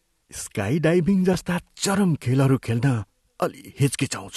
Skydiving जस्ता चरम खेलहरू खेल्न अलि हिचकिचाउँछु।